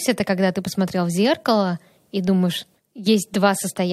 — это когда ты посмотрел в зеркало и думаешь, есть два состояния.